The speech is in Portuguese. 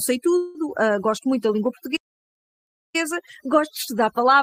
sei tudo, uh, gosto muito da língua portuguesa, gosto de estudar palavras,